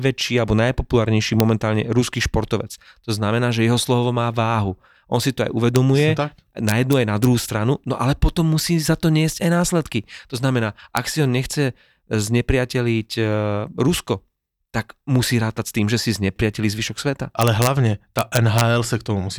alebo najpopulárnejší momentálne ruský športovec. To znamená, že jeho slovo má váhu. On si to aj uvedomuje, na jednu aj na druhú stranu, no ale potom musí za to niesť aj následky. To znamená, ak si on nechce znepriateliť eh, Rusko, tak musí rátať s tým, že si znepriatili zvyšok sveta. Ale hlavne tá NHL sa k tomu musí